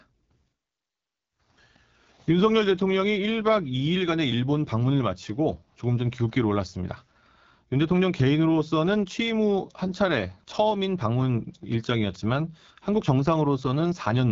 윤석열 대통령이 1박 2일간의 일본 방문을 마치고 조금 전귀국길로 올랐습니다. 윤 대통령 개인으로서는 취임 후 한 차례 처음인 방문 일정이었지만 한국 정상으로서는 4년